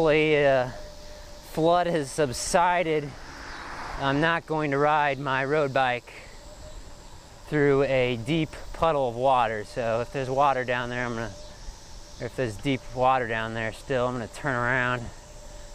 Hopefully, uh, flood has subsided. I'm not going to ride my road bike through a deep puddle of water. So if there's water down there, I'm gonna if there's deep water down there still, I'm gonna turn around.